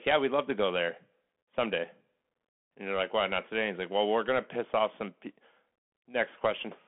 yeah we'd love to go there someday and you are like why not today and he's like well we're gonna piss off some pe-. next question